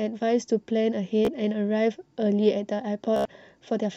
advised to plan ahead and arrive early at the airport for their